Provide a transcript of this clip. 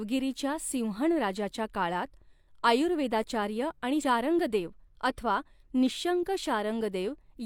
देवगिरीच्या सिंहणराजाच्या काळात आयुर्वेदाचार्य आणि शारंगदेव अथवा निहशंक शारंगदेव